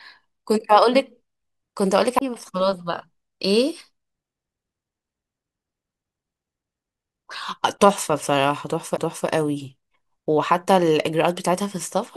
كنت هقولك كنت هقولك تانية بس خلاص بقى ايه آه، تحفة بصراحة تحفة قوي وحتى الإجراءات بتاعتها في السفر